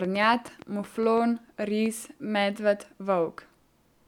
srnjad, muflon, ris, medved, volk.